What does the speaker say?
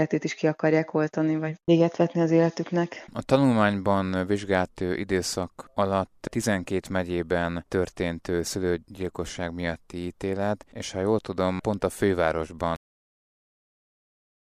is ki akarják oltani, vagy véget vetni az életüknek. A tanulmányban vizsgált időszak hónapok alatt 12 megyében történt szülőgyilkosság miatti ítélet, és ha jól tudom, pont a fővárosban legalábbis